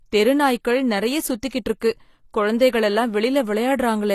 தெருநாய்க்கள் நெறைய சுத்திகிட்டு இருக்கு குழந்தைகள் எல்லாம் வெளியில விளையாடுறாங்களே!